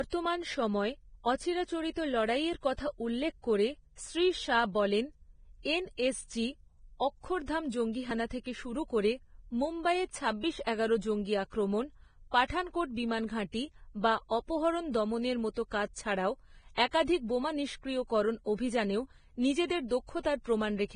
বর্তমান সময়ে অচিরাচরিত লড়াইয়ের কথা উল্লেখ করে শ্রী শাহ্ বলেন, এনএসজি; অক্ষরধাম জঙ্গীহানা থেকে শুরু করে মুম্বাইয়ে ছাব্বিশ এগারো জঙ্গী আক্রমণ, পাঠানকোট বিমানঘাঁটি বা অপহরণ দমনের মতো কাজ ছাড়াও একাধিক বোমা নিষ্ক্রিয়করণ অভিযানেও নিজেদের দক্ষতার প্রমাণ